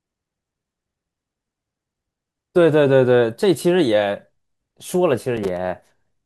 对对对，这其实也说了，其实也